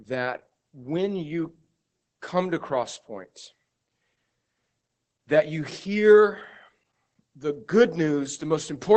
that when you come to Crosspoint, that you hear the good news, the most important